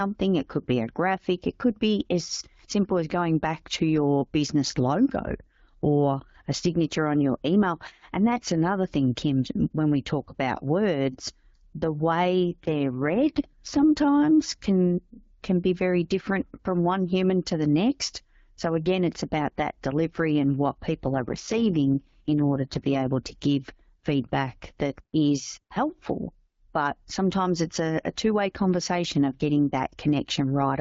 something. It could be a graphic. It could be as simple as going back to your business logo or a signature on your email. And that's another thing, Kim, when we talk about words, the way they're read sometimes can can be very different from one human to the next. So, again, it's about that delivery and what people are receiving in order to be able to give feedback that is helpful. But sometimes it's a, a two way conversation of getting that connection right